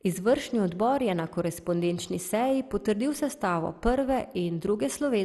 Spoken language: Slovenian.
Izvršni odbor je na korespondenčni seji potrdil sestavo prve in druge